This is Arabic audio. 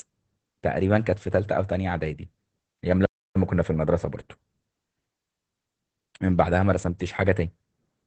تقريبا كانت في ثالثه او تانية اعدادي ايام لما كنا في المدرسه برضو من بعدها ما رسمتش حاجه تاني